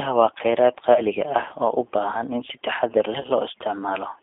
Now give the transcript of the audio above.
waa khayraad qaaliga ah oo u baahan in si taxadar leh loo isticmaalo.